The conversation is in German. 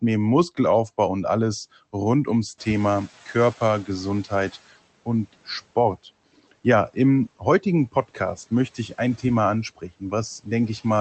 Abnehmen, Muskelaufbau und alles rund ums Thema Körper, Gesundheit und Sport. Ja, im heutigen Podcast möchte ich ein Thema ansprechen, was, denke ich